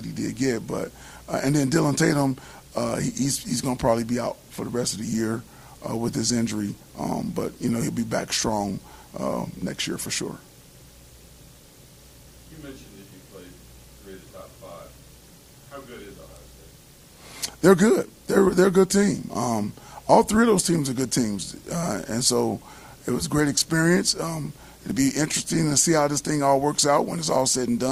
he did get. But uh, and then Dylan Tatum, uh, he, he's he's gonna probably be out for the rest of the year uh, with his injury. Um, but you know, he'll be back strong uh, next year for sure. You mentioned that you played three of the top five. How good is Ohio State? They're good. They're they're a good team. Um, all three of those teams are good teams, uh, and so it was a great experience. Um, it'll be interesting to see how this thing all works out when it's all said and